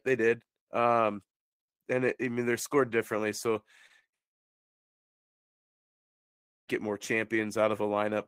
they did. Um, and it, I mean, they're scored differently, so get more champions out of a lineup.